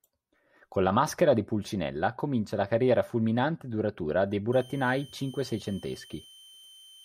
Con la maschera di Pulcinella comincia la carriera fulminante e duratura dei burattinai cinque-seicenteschi.